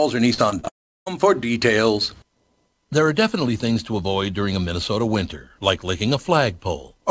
WalserNissan.com for details. There are definitely things to avoid during a Minnesota winter, like licking a flagpole